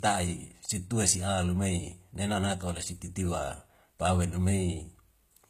sitai, situe siha lumei nena nake ole si titiwa pa awe nu mei